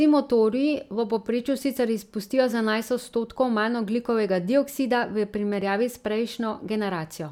motorji v povprečju sicer izpustijo za enajst odstotkov manj ogljikovega dioksida v primerjavi s prejšnjo generacijo.